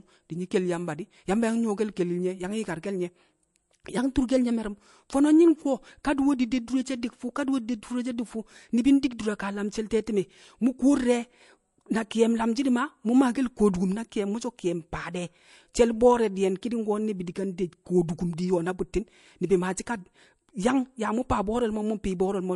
di̱ nyi̱ kel Yamba di̱, Yamba yang nyu̱wo̱ke̱l kelil nye̱ yang yi̱karke̱l nye̱, yang turkel nye̱ me̱ru̱m. Fo̱no̱ nyi̱ nku̱wo̱. Kadi̱we̱di̱ de dure she̱ di̱k fu̱, kadi̱we̱di̱ de dure she̱ di̱k fu̱. Ni̱bi̱ ndi̱k dure shiye a lam she̱l te̱ti̱me̱. Mu̱ kuwo di̱re̱ na ki̱ye̱m lamshi̱ di̱ maa mu̱ so̱ ki̱ye̱m faa de̱ She̱l bo̱o̱re̱ di̱ye̱n mangke̱ ni̱bi̱ di̱ ka nde kwodukum di̱ nyo̱o̱ na bu̱tti̱n. Ni̱bi̱ maashi̱ ka yang yaa mu̱ faa bo̱o̱rẹl mo̱ mu̱ mfi̱i̱ bo̱o̱re̱l mo̱